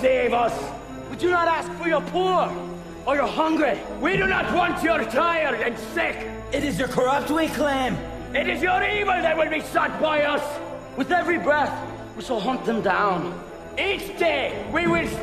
receive us. We do not ask for your poor or your hungry. We do not want your tired and sick. It is your corrupt we claim. It is your evil that will be sought by us. With every breath, we shall hunt them down. Each day, we will